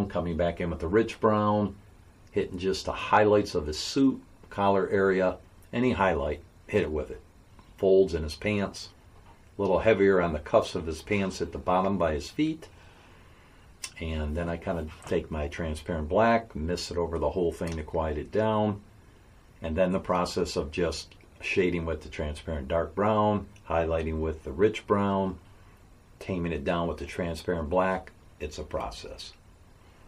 coming back in with the rich brown, hitting just the highlights of his suit, collar area, any highlight, hit it with it. Folds in his pants, a little heavier on the cuffs of his pants at the bottom by his feet. And then I kind of take my transparent black, mist it over the whole thing to quiet it down. And then the process of just shading with the transparent dark brown, highlighting with the rich brown, taming it down with the transparent black. It's a process.